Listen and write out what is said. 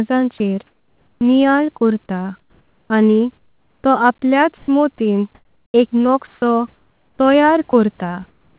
आवाजांचर नियाळ। करता आनी तो आपल्याच मोटीण एक नोक्सा तयार। करता